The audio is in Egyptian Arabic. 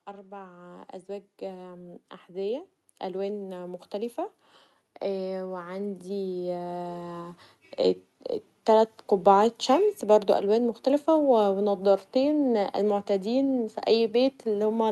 اربع أزواج احذيه الوان مختلفه و عندي تلات قبعات شمس برضو الوان مختلفه و نضارتين معتادين في اي بيت اللي هما